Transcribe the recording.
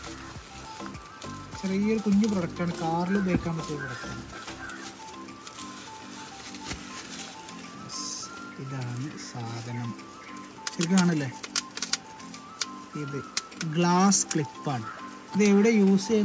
ചെറിയൊരു കുഞ്ഞു പ്രൊഡക്റ്റാണ് കാറിൽ ഉപയോഗിക്കാൻ പറ്റിയ പ്രൊഡക്റ്റാണ് ഇതാണ് സാധനം ശരിക്കും ആണല്ലേ ഇത് ഗ്ലാസ് ക്ലിപ്പാണ് ഇത് എവിടെ യൂസ്